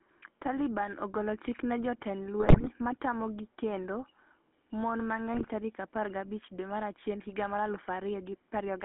Taliban ogolo chik ne jotend lweny matamogi kendo mon mang'eny tarik 15 dwe mar achiel higa mar 2021